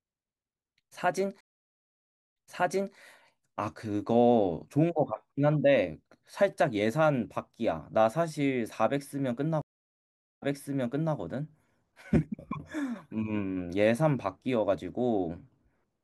사진? 아 그거 좋은 거 같긴 한데 살짝 예산 밖이야. 나 사실 400 쓰면 끝나거든. 음 예산 밖이어가지고